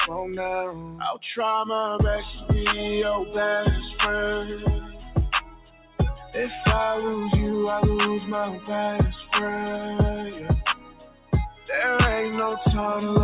now. I'll try my best to be your best friend. If I lose you, I lose my best friend.